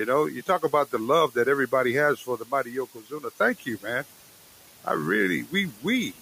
know, you talk about the love that everybody has for the mighty Yokozuna. Thank you, man. I really, we, we,